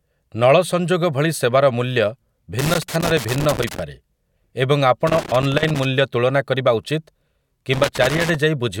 ନଳ ସଂଯୋଗ ଭଳି ସେବାର ମୂଲ୍ୟ ଭିନ୍ନ ସ୍ଥାନରେ ଭିନ୍ନ ହୋଇପାରେ, ଏବଂ ଆପଣ ଅନ୍‌ଲାଇନ୍‌‌ ମୂଲ୍ୟ ତୁଳନା କରିବା ଉଚିତ କିମ୍ବା ଚାରିଆଡ଼େ ଯାଇ ବୁଝିବା